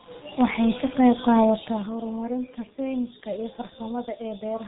Waxay ka qaybqaadataa horumarinta sayniska iyo farsamada ee beeraha.